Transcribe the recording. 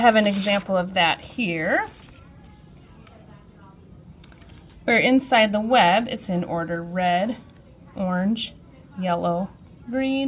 have an example of that here. Where inside the web, it's in order red, orange, yellow, green,